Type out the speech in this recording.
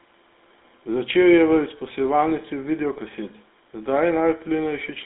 Začel je v izposojevalnici videokaset, zdaj je najvplivnejši